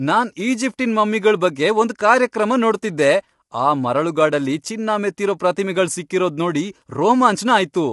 ನಾನ್ ಈಜಿಪ್ಟಿನ್ ಮಮ್ಮಿಗಳ್ ಬಗ್ಗೆ ಒಂದ್ ಕಾರ್ಯಕ್ರಮ ನೋಡ್ತಿದ್ದೆ, ಆ ಮರಳುಗಾಡಲ್ಲಿ ಚಿನ್ನ ಮೆತ್ತಿರೋ ಪ್ರತಿಮೆಗಳ್ ಸಿಕ್ಕಿರೋದ್ ನೋಡಿ ರೋಮಾಂಚ್ನ ಆಯ್ತು.